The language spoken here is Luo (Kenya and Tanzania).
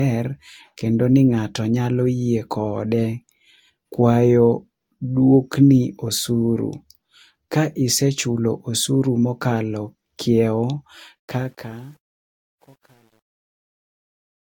maler kendo ni ngato nyalo yie kode ,kwayo duok ni osuru. Kisechulo osuru mokalo kiew kaka kokalo kuom